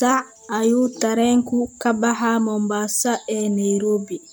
saac ayuu tareenku ka baxaa mombasa ee nairobi